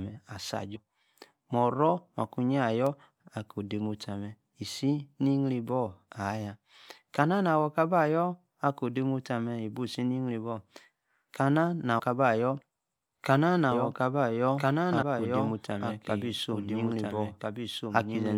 asa-ajor moro-makwiyin-ayor aka odemoshte aa-mee. isi nîyîbri-ayaa kaa na-awor-ba. ayor. ni-odemoshte amnee. ibuu-si nîyrîbor. kanaa. na-awor taa-baa. ayor aki. odemohte taa-bi som. níyríbor-orr. akí zeze.